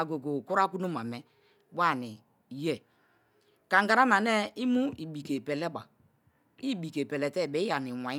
goye-goye kura kunomane wa ani yea. Kangara me ane i mu ibike peleba i ibike me pelete-e i ani inweniba,